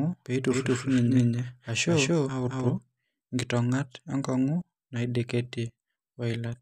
peitururi ninye, ashu autu inkitong'at enkong'u naideketie o ilat.